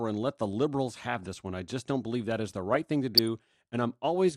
and let the liberals have this one. I just don't believe that is the right thing to do. And I'm always